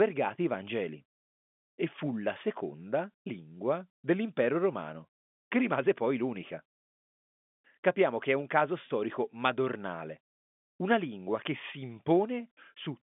vergati i Vangeli. E fu la seconda lingua dell'impero romano, che rimase poi l'unica. Capiamo che è un caso storico madornale, una lingua che si impone su